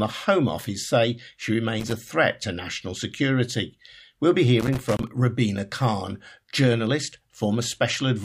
the Home Office say she remains a threat to national security. We'll be hearing from Rabina Khan, journalist, former special